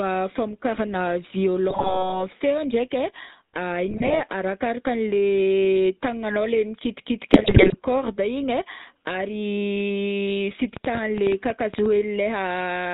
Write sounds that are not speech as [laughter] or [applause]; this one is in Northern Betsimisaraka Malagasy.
famokarana violon feo ndraiky ai [hesitation] ino ma e arakaraka an'le [hesitation] tagnagna alôha le mikitikitika an'le corde igny ai ary [hesitation] fipetahan'le kakazo hely leha